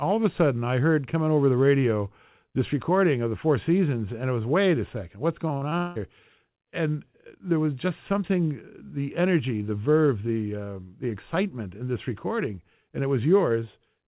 all of a sudden, I heard coming over the radio this recording of the Four Seasons, and it was wait a second, what's going on here? And there was just something the energy, the verve, the um, the excitement in this recording, and it was yours.